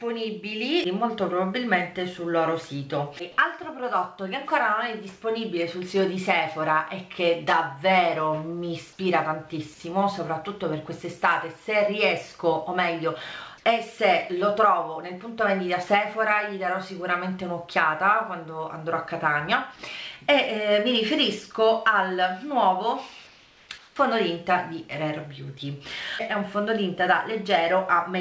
disponibili molto probabilmente sul loro sito e altro prodotto che ancora non è disponibile sul sito di Sephora e che davvero mi ispira tantissimo soprattutto per quest'estate se riesco o meglio e se lo trovo nel punto vendita Sephora gli darò sicuramente un'occhiata quando andrò a Catania e eh, mi riferisco al nuovo fondo tinta di Rare Beauty è un fondotinta da leggero a